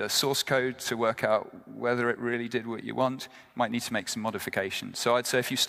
the source code to work out whether it really did what you want. You might need to make some modifications. So I'd say if you